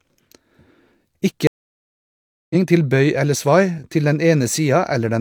Ikke til bøy eller svai, til den ene sida eller